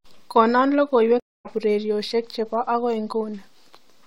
konon logoiwek ab ureryosyek chebo agoi inguni